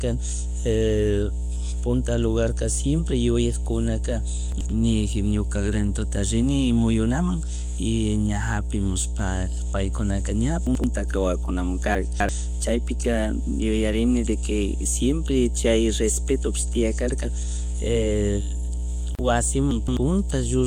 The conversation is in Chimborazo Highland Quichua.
punta lugar ka siempre yuyakgkunaka nek ñuka granituta rini muynamun y ña hapimushpa paykunaka ña punta ka wawakuna karag chaypika yuyarini de que siempre chay respetopish tiyakjarka wasimun punta llullu